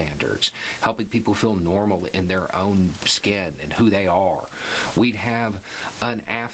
standards, helping people feel normal in their own skin and who they are. We'd have an